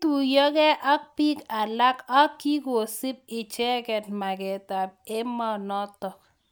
Kituyokei ak bik alak ak kikosub icheket maket ab emonotok.